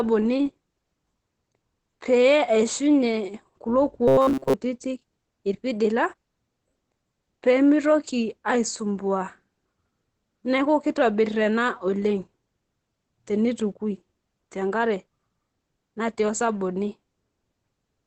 tosabuni. pee eishunye kulo kuoo kutiti irpisidila, pee mitoki aisumbua. neku kitobir ena oleng tenitukui tenkare natii oasabuni.